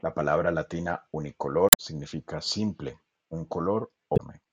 La palabra latina "unicolor" significa simple, un color o uniforme.